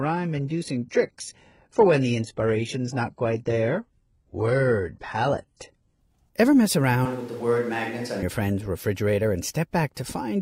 rhyme inducing tricks for when the inspiration's not quite there. Word Palette. Ever mess around with the word magnets on your friend's refrigerator and step back to find